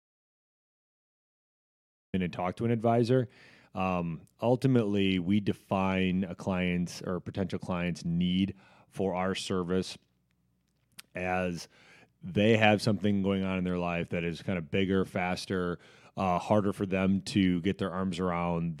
in and talk to an advisor. Um, ultimately, we define a client's or potential client's need for our service as they have something going on in their life that is kind of bigger, faster, uh, harder for them to get their arms around